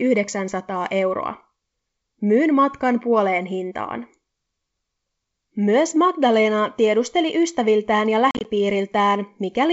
900 euroa. Myyn matkan puoleen hintaan. Myös Magdalena tiedusteli ystäviltään ja lähipiiriltään, mikäli